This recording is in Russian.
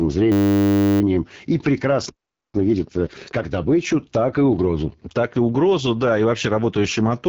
зрением и прекрасно видит как добычу, так и угрозу. Так и угрозу, да, и вообще работающий мотор,